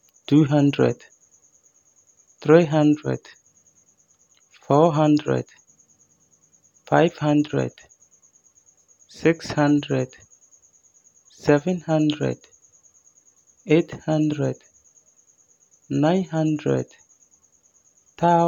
two hundred, three hundred, four hundred, five hundred, six hundred, seven hundred, eight hundred, nine hundred,